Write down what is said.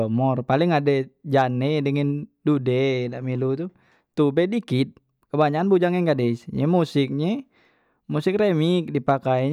omor paling ade jane dengen dude nak milu tu tu be dikit kebanyakan bujang ngan gadis, musiknye musik remik di pakai